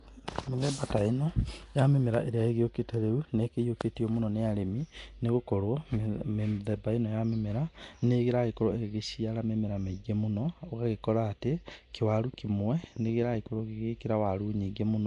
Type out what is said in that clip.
Mĩthemba ta ĩno ya mĩmera ĩrĩa ĩgĩũkĩte rĩu rĩũ nĩkĩũkĩtio mũno nĩ arĩmi nĩgũkorwo mĩthemba ĩno ya mĩmera nĩragĩkorwo ĩgĩciara mĩmera mĩingĩ mũno ũgagĩkora atĩ, kĩwaru kĩmwe nĩkĩrakorwo gĩgĩkĩra kĩwaru nyingĩ mũno,